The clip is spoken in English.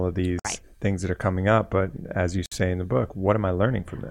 of these right things that are coming up but as you say in the book what am i learning from